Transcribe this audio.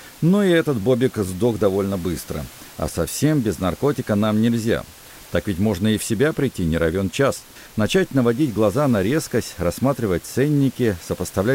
Но и этот Бобик сдох довольно быстро. А совсем без наркотика нам нельзя. Так ведь можно и в себя прийти, не равен час. Начать наводить глаза на резкость, рассматривать ценники, сопоставлять